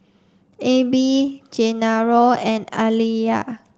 Ebbie Genaro and Aliya